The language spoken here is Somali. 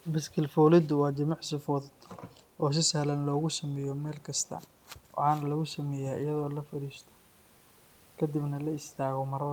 Biskil fuliddu waa jimicsi fudud oo si sahlan loogu sameeyo meel kasta, waxaana lagu sameeyaa iyadoo la fariisto kadibna la istaago marar